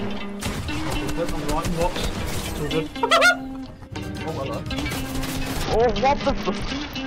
oh, what the fuck?